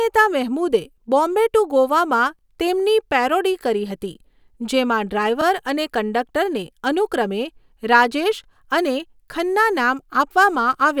મેહમૂદે 'Bombay to ગોવા'માં તેમની parody કરી હતી જેમાં ડ્રાઈવર અને કંડક્ટરને અનુક્રમે 'રાજેશ' અને 'ખન્ના' નામ આપવામાં આવ્યા